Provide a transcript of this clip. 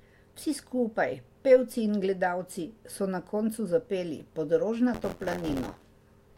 Vsi skupaj, pevci in gledalci, so na koncu zapeli Pod rožnato planino.